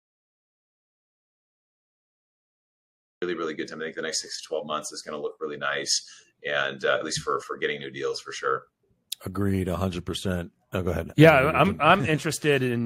really really good time. I think the next six to twelve months is going to look really nice, and uh, at least for for getting new deals for sure. Agreed, hundred percent. Oh, go ahead. Yeah, I'm I'm interested in